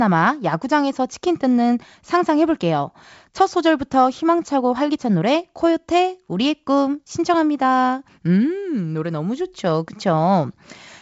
잠시나마 야구장에서 치킨 뜯는 상상해볼게요. 첫 소절부터 희망차고 활기찬 노래 코요태 우리의 꿈 신청합니다. 음 노래 너무 좋죠, 그쵸?